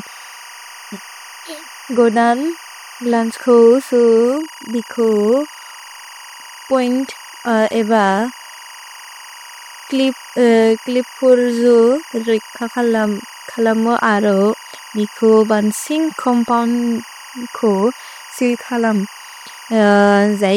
गोदन् ग्लस्कु सु बिकु पोइन्त् एब क्लिपुर्जु रिककलमु अरो बिकु बन्सिन् कोम्पौन्द्कु सिल्खलम्,